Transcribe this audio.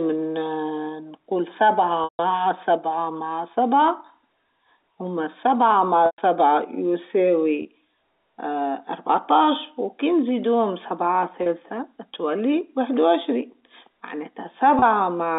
اااا نقول سبعه مع سبعه هما سبعه مع سبعه يساوي أربعتاش و كان نزيدوهم سبعه ثالثه توالي واحده و عشرين معناتها سبعه مع